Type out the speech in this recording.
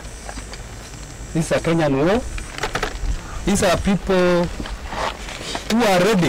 This is a Kenyan war. These are people who are ready